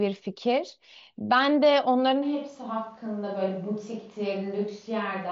bir fikir. Ben de onların hepsi hakkında böyle butiktir, lüks